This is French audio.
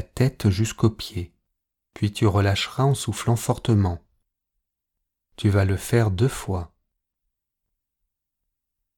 tête jusqu'aux pieds, puis tu relâcheras en soufflant fortement. Tu vas le faire deux fois.